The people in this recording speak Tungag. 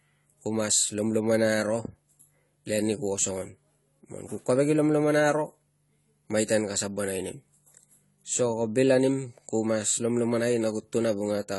man ku kovek i lomlomonai aro mai ten kasa bonai anim so ko bilamim so ko bilamim kumas lomlomonai na ku tunavuanga ta